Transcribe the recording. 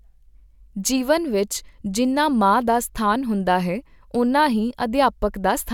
ਜੀਵਨ ਵਿੱਚ ਜਿੰਨਾ ਮਾਂ ਦਾ ਸਥਾਨ ਹੁੰਦਾ ਹੈ, ਉਨਾ ਹੀ ਅਧਿਆਪਕ ਦਾ ਸਥਾਨ